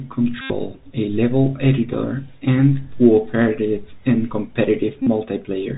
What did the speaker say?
control, a level editor and co-operative and competitive multiplayer.